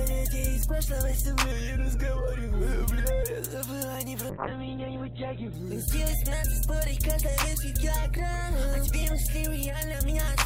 галете из прошлого семьи они просто меня не вытягивают Сделать 15 спорей, каждая весит килограмм А тебе мысли реально меня